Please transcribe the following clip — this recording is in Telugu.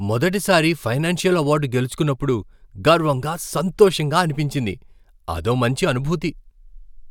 మొదటి సారి ఫైనాన్సియల్ అవార్డు గెలుచుకున్నపుడు గర్వంగా, సంతోషంగా అనిపించింది, అదో మంచి అనుభూతి.